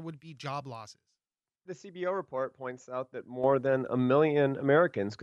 would be job losses. The CBO report points out that more than a million Americans could